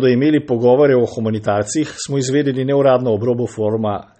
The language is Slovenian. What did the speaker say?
bodo imeli pogovore o humanitarcih, smo izvedeli neuradno ob robu foruma